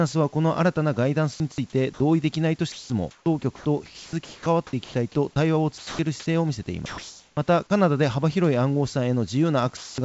ンスはこの新たなガイダンスについて同意できないとしつつも、当局と引き続き関わっていきたいと対話を続ける姿勢を見せていままたカナダで幅広い暗号資産への自由なアク